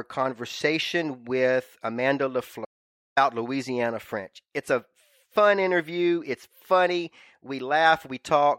conversation with Amanda LaFleur about Louisiana French. It's a fun interview, it's funny. We laugh, we talk.